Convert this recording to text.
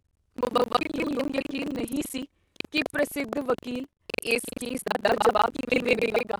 ਮੁਵੱਕੀਲ ਨੂੰ ਯਕੀਨ ਨਹੀਂ ਸੀ ਕੀ ਪ੍ਰਸਿੱਧ ਵਕੀਲ ਇਸ ਕੇਸ ਦਾ ਜਵਾਬ ਕਿਵੇਂ ਦੇਵੇਗਾ।